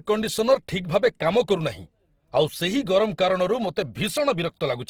Conditioner ଠିକ୍ ଭାବେ କାମ କରୁନାହିଁ, ଆଉ ସେହି ଗରମ କାରଣରୁ ମୋତେ ଭୀଷଣ ବିରକ୍ତ ଲାଗୁଛି।